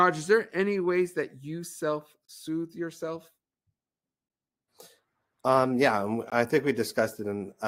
Taj, is there any ways that you self soothe yourself? Um, yeah, I think we discussed it in